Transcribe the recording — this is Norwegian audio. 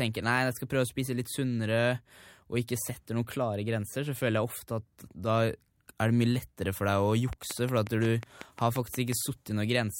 tenker nei, jeg skal prøve å spise litt sunnere, og ikke setter noen klare grenser, så føler jeg ofte at da er det mye lettere for deg å jukse, for at du har faktisk ikke satt inn noen grenser,